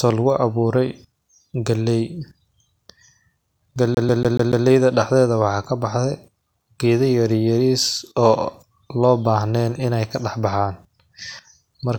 oo lagu abuuray galey. Galeyda daxdeeda waxaa kabaxday geeda yaryariis oo lo bahnayn inay kadax baxan marka